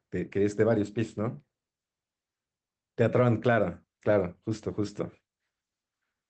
de- que es de varios pisos, ¿no? Teatrón, claro, claro, justo, justo.